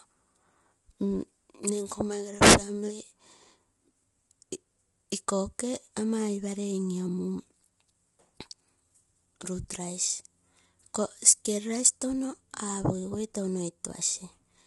nne nkoma gere family iko oke ama oipalei in lomung roots rice, iko skel rice toino apogigui iko ama ituasi